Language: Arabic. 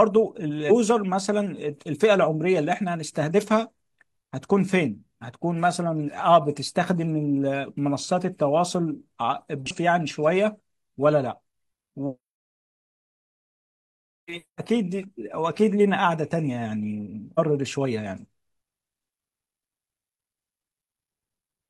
برضو ال- اليوزر مثلا الفئة العمرية اللي احنا هنستهدفها هتكون فين؟ هتكون مثلا اه بتستخدم ال- منصات التواصل ع- بشكل يعني شوية ولا لا؟ واكيد واكيد لنا قعدة تانية يعني نقرر شوية يعني